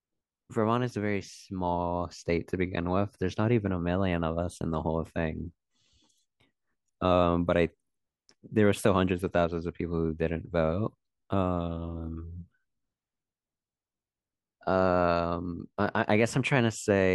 Vermont is a very small state to begin with. There's not even a million of us in the whole thing. Um, but I there were still hundreds of thousands of people who didn't vote. Um, Um, I, I guess I'm trying to say